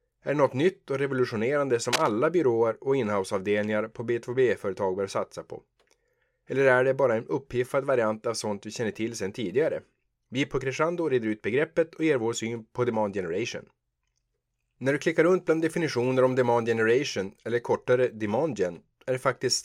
Är det något nytt och revolutionerande som alla byråer och inhouseavdelningar på B2B-företag bör satsa på? Eller är det bara en uppiffad variant av sånt vi känner till sedan tidigare? Vi på Crescendo reder ut begreppet och ger vår syn på demand generation. När du klickar runt bland definitioner om demand generation, eller kortare demand gen, är det faktiskt